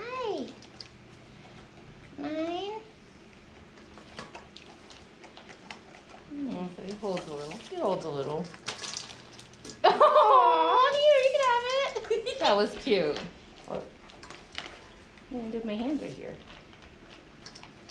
Hi. Mine. Mm, he holds a little. He holds a little. Oh, here, you can have it. that was cute. going to did my hands right here.